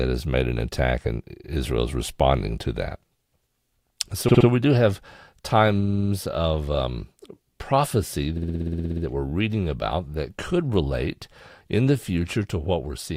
has made an attack, and Israel is responding to that. So we do have times of um, prophecy that we're reading about that could relate in the future to what we're seeing